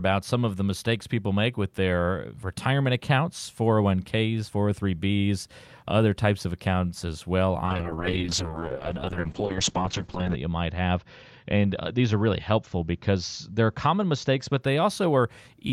about some of the mistakes people make with their their retirement accounts, 401ks, 403bs, other types of accounts as well, IRAs or another employer sponsored plan that you might have. And uh, these are really helpful because they're common mistakes, but they also are